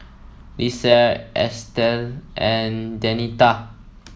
Lisle Estelle and Denita